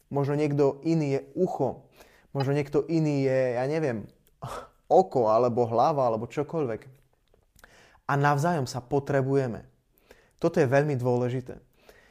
Možno niekto iný je ucho. Možno niekto iný je, ja neviem, oko alebo hlava alebo čokoľvek. A navzájom sa potrebujeme. Toto je veľmi dôležité.